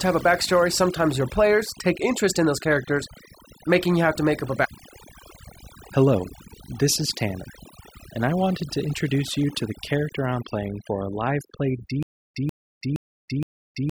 to have a backstory. Sometimes your players take interest in those characters, making you have to make up a back. Hello, this is Tanner, and I wanted to introduce you to the character I'm playing for a live play D&D and